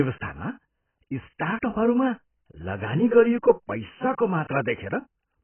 अर्थव्यवस्थामा स्टार्टअपहरूमा लगानी गरिएको पैसाको मात्रा देखेर